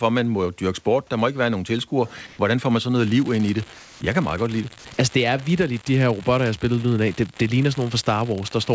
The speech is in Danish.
for, at man må dyrke sport. Der må ikke være nogen tilskuer. Hvordan får man så noget liv ind i det? Jeg kan meget godt lide det. Altså, det er vidderligt, de her robotter, jeg har spillet lyden af. Det, det ligner sådan nogle fra Star Wars, der står og trummer